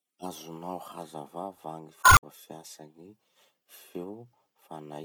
Azonao hazavà va gny fiasan'ny feo fanaira